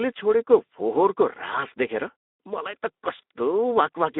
छोडेको फोहोरको रास देखेर मलाई त कस्तो वाक् वाकी